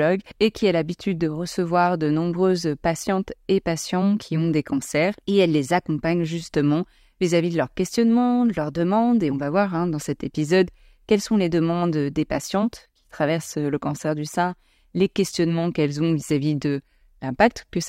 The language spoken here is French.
et qui a l'habitude de recevoir de nombreuses patientes et patients qui ont des cancers, et elle les accompagne justement vis-à-vis de leurs questionnements, de leurs demandes, et on va voir hein, dans cet épisode quelles sont les demandes des patientes qui traversent le cancer du sein, les questionnements qu'elles ont vis à -vis de l'impact que ça